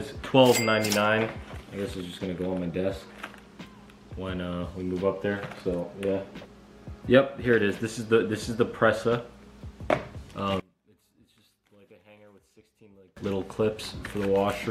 $12.99. I guess it's just gonna go on my desk when uh, we move up there. So yeah. Yep, here it is. This is the this is the Pressa. Um, it's it's just like a hanger with 16 like little clips for the washroom,